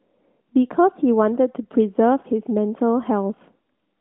because he wanted to preserve his mental health